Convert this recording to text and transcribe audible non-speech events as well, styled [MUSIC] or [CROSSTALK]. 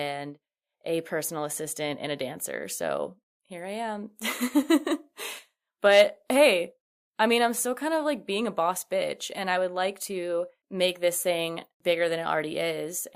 and a personal assistant and a dancer. So here I am. [LAUGHS] but hey, I mean, I'm still kind of like being a boss bitch, and I would like to make this thing bigger than it already is.